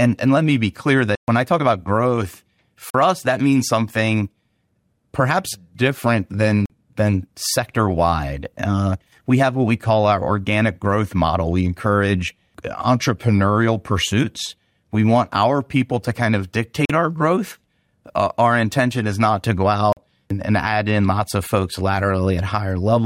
and and let me be clear that when I talk about growth, for us that means something perhaps different than than sector wide. Uh, we have what we call our organic growth model. We encourage entrepreneurial pursuits. We want our people to kind of dictate our growth. Uh, our intention is not to go out and, and add in lots of folks laterally at higher